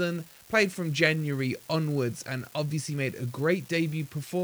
played from January onwards and obviously made a great debut performance.